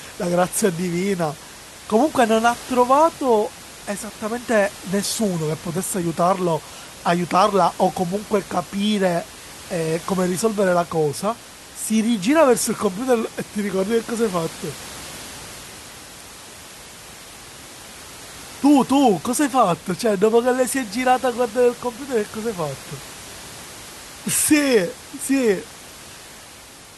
la grazia divina. Comunque non ha trovato esattamente nessuno che potesse aiutarlo, aiutarla o comunque capire eh, come risolvere la cosa. Si rigira verso il computer e ti ricordi che cosa hai fatto? Tu, tu, cosa hai fatto? Cioè, dopo che lei si è girata a guardare il computer, che cosa hai fatto? Sì, sì,